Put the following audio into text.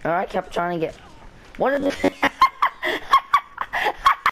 Oh, I kept trying to get. One of the.